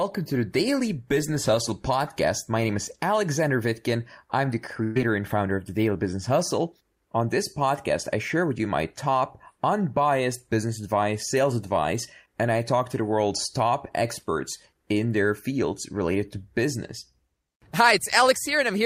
Welcome to the Daily Business Hustle podcast. My name is Alexander Vitkin. I'm the creator and founder of the Daily Business Hustle. On this podcast, I share with you my top unbiased business advice, sales advice, and I talk to the world's top experts in their fields related to business. Hi, it's Alex here, and I'm here